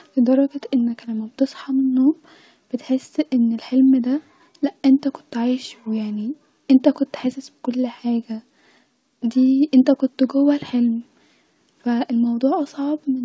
لدرجه انك لما بتصحي من النوم -بتحس ان الحلم دا لا انت كنت عايش جواه يعني انت كنت حاسس بكل حاجه-دي-انت كنت جوا الحلم-فالموضوع اصعب من